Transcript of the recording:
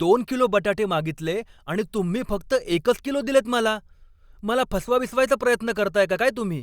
दोन किलो बटाटे मागितले आणि तुम्ही फक्त एकच किलो दिलेत मला! मला फसवा बिसवायचा प्रयत्न करताय का काय तुम्ही?